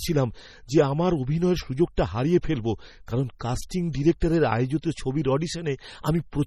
গেছিলাম যে আমার অভিনয়ের সুযোগটা হারিয়ে ফেলব কারণ কাস্টিং ডিরেক্টরের আয়োজিত ছবির অডিশনে আমি